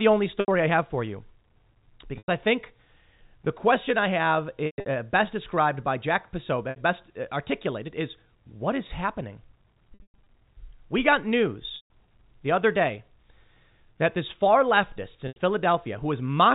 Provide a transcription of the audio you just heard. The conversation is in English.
the only story I have for you, because I think the question I have, is, uh, best described by Jack Posobiec, best uh, articulated, is what is happening? We got news the other day that this far leftists in Philadelphia who was mocking